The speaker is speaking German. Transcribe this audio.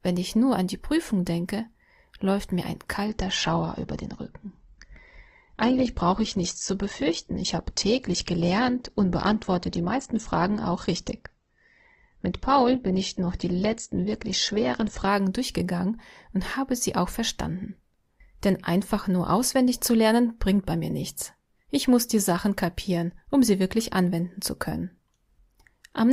Wenn ich nur an die Prüfung denke, läuft mir ein kalter Schauer über den Rücken. Eigentlich brauche ich nichts zu befürchten. Ich habe täglich gelernt und beantworte die meisten Fragen auch richtig. Mit Paul bin ich noch die letzten wirklich schweren Fragen durchgegangen und habe sie auch verstanden. Denn einfach nur auswendig zu lernen bringt bei mir nichts. Ich muss die Sachen kapieren, um sie wirklich anwenden zu können. Am